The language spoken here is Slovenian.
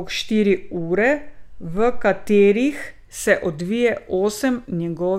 štiri ure, v katerih se odvije osem njegovih